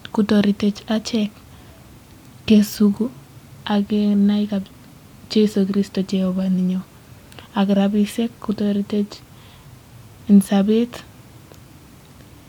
kotoretech achek kenai [Jehovah] ak rabisiek kotoretech eng sabet